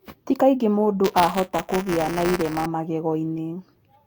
Ti kaingĩ mũndũ ahota kũgĩa na irema magego-inĩ.